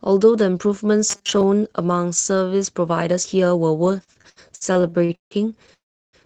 although the improvements shown among service providers here were worth celebrating